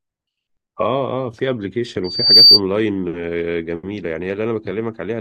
اه اه في ابلكيشن وفي حاجات اونلاين آه، جميلة يعني هي اللي انا بكلمك عليها